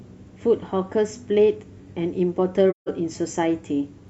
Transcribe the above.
food hawkers played an important in society